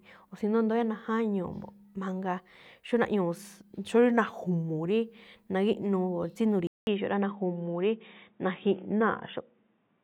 ndo rí najáñuu̱ mbo̱ꞌ, mangaa xó naꞌñuu̱ ss xó rí na̱ju̱mu̱u̱ rí nagíꞌnuu̱ tsí nu̱ri̱yíi̱xo̱ꞌ rá, na̱ju̱mu̱u̱ rí najiꞌnáaꞌxo̱ꞌ.